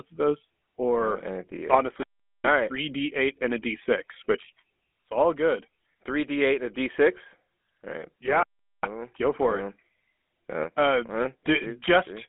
of those, or honestly, right. 3d8 and a d6, which it's all good. 3d8 and a d6? All right. Yeah, go for it. Oh. Uh, uh, d- two, just three.